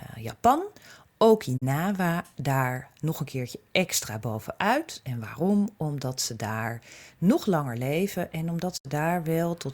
Japan Okinawa daar nog een keertje extra bovenuit. En waarom? Omdat ze daar nog langer leven en omdat daar wel tot